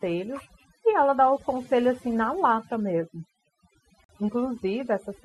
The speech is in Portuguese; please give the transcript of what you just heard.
conselho e ela dá o conselho assim na lata mesmo. Inclusive, essa